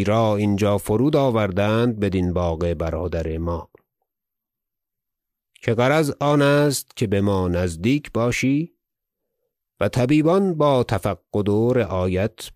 را اینجا فرود آوردند بدین باغ برادر ما که غرض آن است که به ما نزدیک باشی و طبیبان با تفقد و رعایت